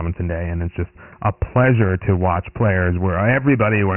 Robinson Day, and it's just a pleasure to watch players where everybody wearing